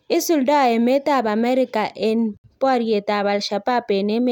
Isuldo emet ab America en boriet ab al_ Shabab en emet